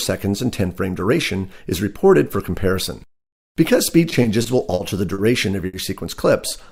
seconds and 10 frame duration is reported for comparison. Because speed changes will alter the duration of your sequence clips,